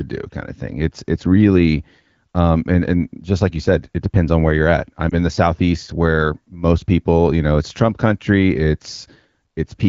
do kind of thing. It's it's really um, and and just like you said, it depends on where you're at. I'm in the southeast where most people you know it's Trump country. It's it's